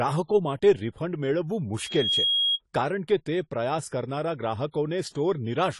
ગ્રાહકો માટે રિફંડ મેળવવું મુશ્કેલ છે કારણ કે તે પ્રયાસ કરનારા ગ્રાહકોને સ્ટોર નિરાશ